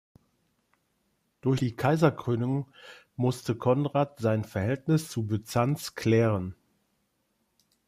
Durch die Kaiserkrönung musste Konrad sein Verhältnis zu Byzanz klären.